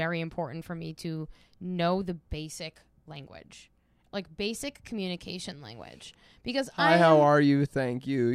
very important for me to know the basic language like basic communication language because hi I how are you thank you